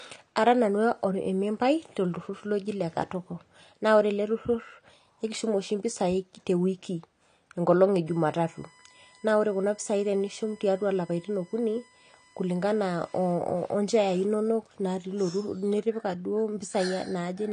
Ara nanu emembai tolturrur loji le Katoko. Na ore ele turrurr ekishum oshi impisai tewiki. Enkolong ejumatatu. Na ore kuna pisai tenishum tiatua lapaitin okuni, kulingana enaa oncheyai inonok natii ilo turrurr nitipika duo impisai